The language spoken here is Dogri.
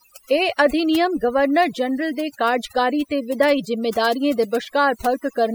एह्‌‌ अधिनियम गवर्नर जनरल दे कारजकारी ते विधायी जिम्मेदारियें दे बश्कार फर्क करने